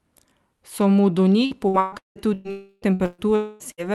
So mu do njih pomagale tudi temperature severu?